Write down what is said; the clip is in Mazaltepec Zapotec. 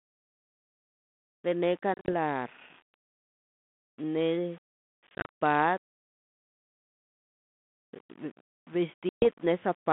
Bene kan lar nen zapat vestid nes